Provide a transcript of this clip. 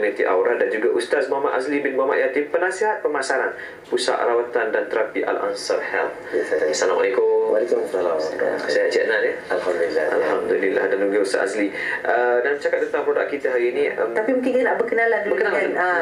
magnetic aura dan juga Ustaz Muhammad Azli bin Muhammad Yatim, penasihat pemasaran Pusat Rawatan dan Terapi Al-Ansar Health. Yes, ya, Assalamualaikum. Waalaikumsalam. Saya Encik Anak ya. Alhamdulillah. Alhamdulillah. Dan juga Ustaz Azli. Uh, dan cakap tentang produk kita hari ini. Um, Tapi mungkin nak berkenalan dulu. Berkenalan. Dengan, uh, ah,